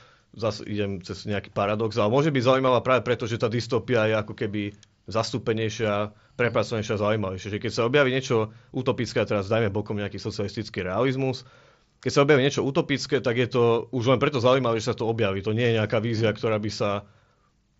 zase idem cez nejaký paradox, ale môže byť zaujímavá práve preto, že tá dystopia je ako keby zastúpenejšia, prepracovanejšia, zaujímavejšia. Že keď sa objaví niečo utopické, a teraz dajme bokom nejaký socialistický realizmus, keď sa objaví niečo utopické, tak je to už len preto zaujímavé, že sa to objaví. To nie je nejaká vízia, ktorá by sa